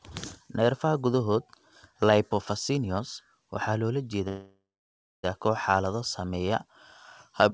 Nerfaha gudahod lipofuscinosis (NCL) waxaa loola jeedaa koox xaalado saameeya